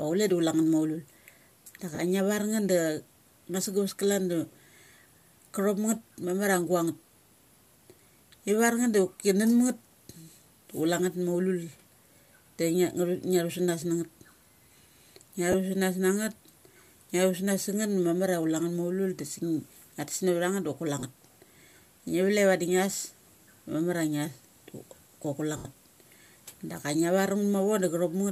chule da chule nget maulul. Daka ngi var nget da masagaves klan da masagaves klan da chathop ma nget mamar ia guang nget. Ngi var ngeth doki nut ma ngeth da chule ngeth maulul. Tai nge. ngia thu sangeth sa nas na ngeth. Ngia tu sanas nanget. Ngia thu sanas na nget dasi mamar ia kule nget maulul dasi ngia tes navtha nget ngeth dok kule ngeth. Ngi valek ia vadi ngias mamar ia ngias dok kuke nget. Daka ngia varngeth mavo dacha thop ma